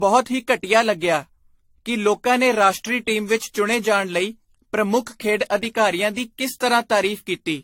ਬਹੁਤ ਹੀ ਘਟੀਆ ਲੱਗਿਆ ਕਿ ਲੋਕਾਂ ਨੇ ਰਾਸ਼ਟਰੀ ਟੀਮ ਵਿੱਚ ਚੁਣੇ ਜਾਣ ਲਈ ਪ੍ਰਮੁੱਖ ਖੇਡ ਅਧਿਕਾਰੀਆਂ ਦੀ ਕਿਸ ਤਰ੍ਹਾਂ ਤਾਰੀਫ਼ ਕੀਤੀ।